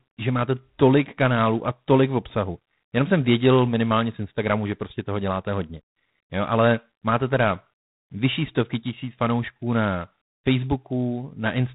že máte tolik kanálů a tolik v obsahu. Jenom jsem věděl minimálně z Instagramu, že prostě toho děláte hodně. Jo, ale máte teda vyšší stovky tisíc fanoušků na Facebooku, na